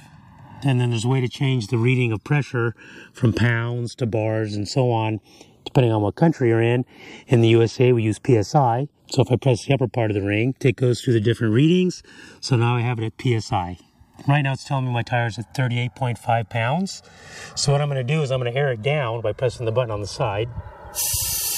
and then there's a way to change the reading of pressure from pounds to bars and so on, depending on what country you're in. In the USA, we use PSI. So if I press the upper part of the ring, it goes through the different readings. So now I have it at PSI. Right now it's telling me my tire is at 38.5 pounds. So what I'm gonna do is I'm gonna air it down by pressing the button on the side.